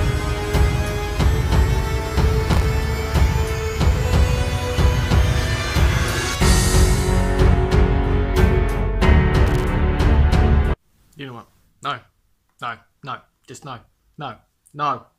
You know what? No, no, no, just no, no, no,